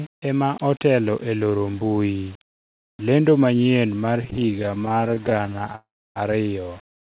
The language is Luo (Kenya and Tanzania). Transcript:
ema otelo e loro mbui lendo manyien mar higa mar gana ariyo